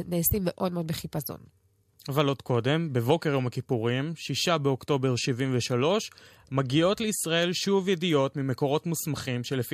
נעשים מאוד מאוד בחיפזון. אבל עוד קודם, בבוקר יום הכיפורים, 6 באוקטובר 73, מגיעות לישראל שוב ידיעות ממקורות מוסמכים שלפיהן